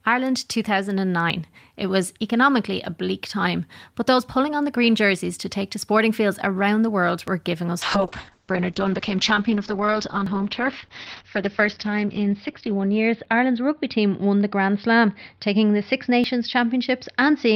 Ireland 2009. It was economically a bleak time, but those pulling on the green jerseys to take to sporting fields around the world were giving us hope. Bernard Dunne became champion of the world on home turf. For the first time in 61 years, Ireland's rugby team won the Grand Slam, taking the Six Nations Championships and seeing